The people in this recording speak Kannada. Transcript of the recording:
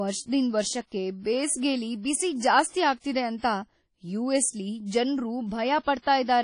ವರ್ಷದಿಂದ್ ವರ್ಷಕ್ಕೆ ಬೇಸ್ಗೆಲಿ ಬಿಸಿ ಜಾಸ್ತಿ ಆಗ್ತಿದೆ ಅಂತ ಯುಎಸ್‌ಲಿ ಜನ್ರು ಭಯ ಪಡ್ತಾ ಇದ್ದಾರೆ.